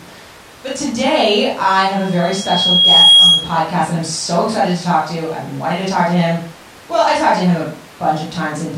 but today I have a very special guest on the podcast that I'm so excited to talk to. I've been wanting to talk to him. Well, I talked to him a bunch of times in